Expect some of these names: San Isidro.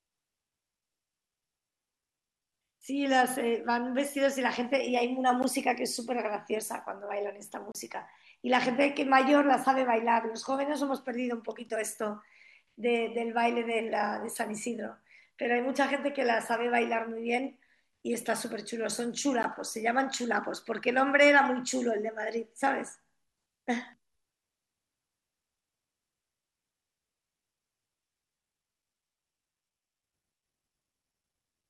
Sí, las, eh, van vestidos y la gente, y hay una música que es súper graciosa cuando bailan esta música. Y la gente que mayor la sabe bailar. Los jóvenes hemos perdido un poquito esto de- del baile de, la- de San Isidro. Pero hay mucha gente que la sabe bailar muy bien y está súper chulo. Son chulapos, se llaman chulapos, porque el hombre era muy chulo, el de Madrid, ¿sabes?